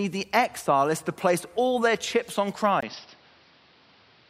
the exile is to place all their chips on Christ,